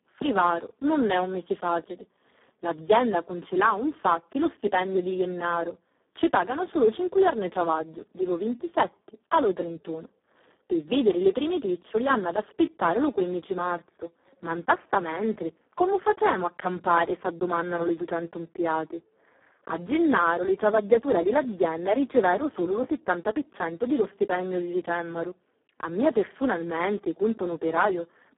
Frivaro non è un mese facile. L'azienda concelà infatti lo stipendio di Iennaro. Ci pagano solo 5 giorni ciavaglio, di lo 27 allo 31. Per vedere le prime piccioli hanno ad aspettare lo 15 marzo. Ma mentre, come facciamo a campare? s'addomandano le 200 impiati. A Gennaro, l'itravaggiatura dell'azienda riceveru solo lo 70% dello stipendio di dicembre. A me personalmente, conta un operaio,